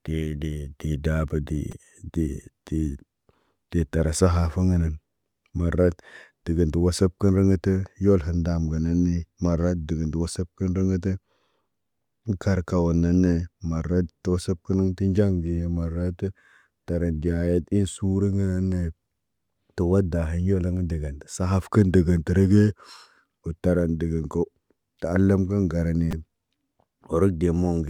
de, de dedabu de de, de de tara sahafuŋgənən. Marad degen tə wasaf kərə rəŋgətə, yolhen dam gənane, marad dəbən tə wosəb kə rəŋgə tə. Əm karkaw none, marat toosəb kə ti nɟaŋge marat. Tared ɟaayet in suuru ŋgəna nee. Too wada heɲ ɲolo ŋgə dəga ndas. Sahaaf kən dəgən tərə ge, wo taran dəgən ko, ta aalam kə garaneed, orol de moŋgi